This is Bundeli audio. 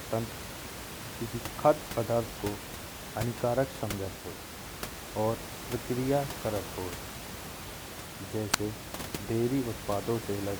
तंत्र कसी खाद्य पदार्थ के हानिकारक समझत होय और प्रक्रिया करत होय। जैसे डेयरी उत्पादो से एलर्जी